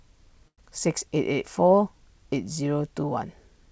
six eight eight four eight zero two one